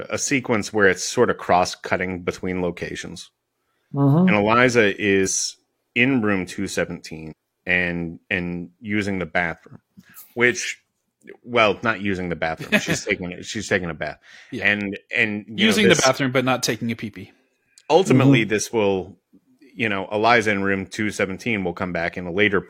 a sequence where it's sort of cross cutting between locations, mm-hmm. and Eliza is in room two seventeen and and using the bathroom, which well, not using the bathroom. She's taking She's taking a bath, yeah. and and using know, this, the bathroom, but not taking a pee pee. Ultimately, mm-hmm. this will, you know, Eliza in room two seventeen will come back in a later